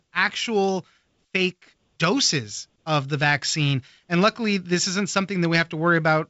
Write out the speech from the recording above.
actual fake doses of the vaccine. And luckily, this isn't something that we have to worry about